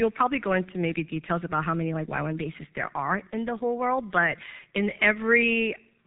probably go into maybe details about how many like YWAM bases there are in the whole world, but in every